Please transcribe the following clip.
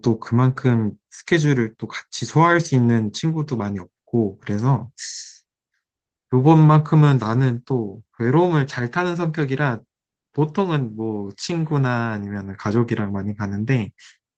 또 그만큼 스케줄을 또 같이 소화할 수 있는 친구도 많이 없고, 그래서 요번만큼은 나는 또 외로움을 잘 타는 성격이라 보통은 뭐 친구나 아니면 가족이랑 많이 가는데,